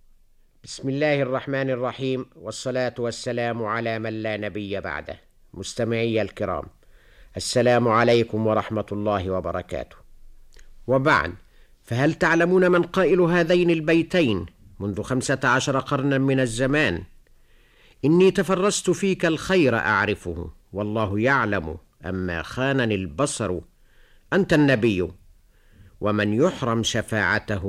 بسم الله الرحمن الرحيم والصلاة والسلام على من لا نبي بعده مستمعي الكرام السلام عليكم ورحمة الله وبركاته وبعد فهل تعلمون من قائل هذين البيتين منذ خمسة عشر قرنا من الزمان إني تفرست فيك الخير أعرفه والله يعلم أما خانني البصر أنت النبي ومن يحرم شفاعته